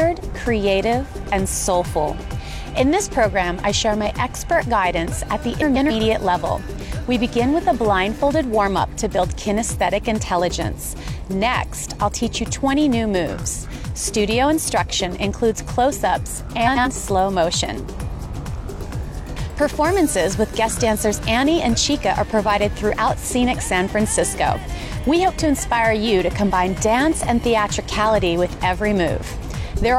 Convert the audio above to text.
creative, and soulful. In this program, I share my expert guidance at the intermediate level. We begin with a blindfolded warm-up to build kinesthetic intelligence. Next, I'll teach you 20 new moves. Studio instruction includes close-ups and slow motion. Performances with guest dancers Annie and Chica are provided throughout scenic San Francisco. We hope to inspire you to combine dance and theatricality with every move. There